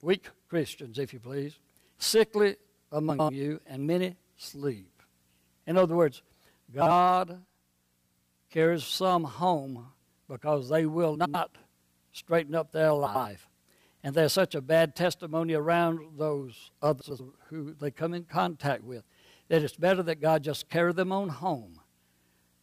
weak Christians, if you please, sickly among you, and many sleep. In other words, God carries some home because they will not straighten up their life. And there's such a bad testimony around those others who they come in contact with that it's better that God just carry them on home